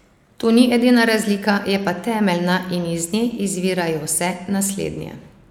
To ni edina razlika, je pa temeljna in iz nje izvirajo vse naslednje.